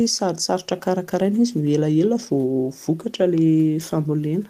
sady sarotra karakaraina izy no elaela vao vokatra ilay fambolena